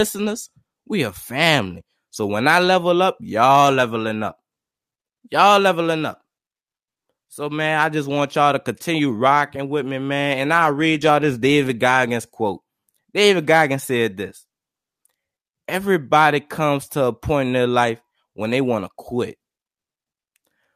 listeners, we a family. So when I level up, y'all leveling up. Y'all leveling up. So man, I just want y'all to continue rocking with me, man. And I'll read y'all this David Goggins quote. David Goggins said this Everybody comes to a point in their life when they want to quit.